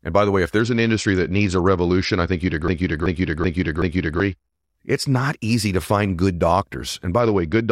And by the way, if there's an industry that needs a revolution, I think you'd agree industry. It's not easy to find good doctors. And by the way, good